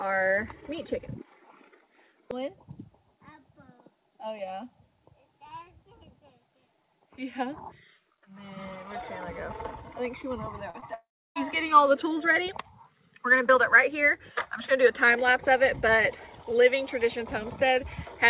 our meat chickens. Apple. Oh yeah. Yeah where Taylor go? I think she went over there with He's getting all the tools ready. We're gonna build it right here. I'm just gonna do a time lapse of it, but Living Traditions Homestead has